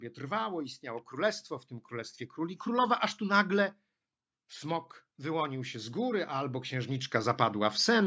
trwało, istniało królestwo, w tym królestwie króli królowa, aż tu nagle smok wyłonił się z góry, albo księżniczka zapadła w sen,